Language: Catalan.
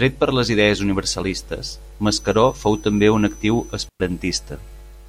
Atret per les idees universalistes, Mascaró fou també un actiu esperantista.